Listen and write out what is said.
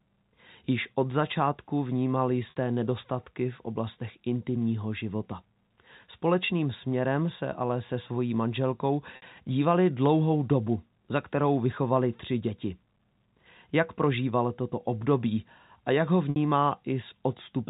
Již od začátku vnímal jisté nedostatky v oblastech intimního života. Společným směrem se ale se svojí manželkou dívali dlouhou dobu, za kterou vychovali tři děti. Jak prožíval toto období a jak ho vnímá i s odstupem